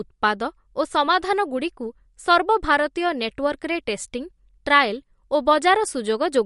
ଉତ୍ପାଦ ଓ ସମାଧାନଗୁଡ଼ିକୁ ସର୍ବଭାରତୀୟ ନେଟୱର୍କରେ ଟେଷ୍ଟିଂ, ଟ୍ରାଏଲ ଓ ବଜାର ସୁଯୋଗ